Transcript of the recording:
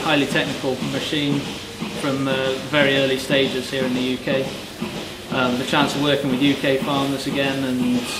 highly technical machine from uh, very early stages here in the UK. Um, the chance of working with UK farmers again and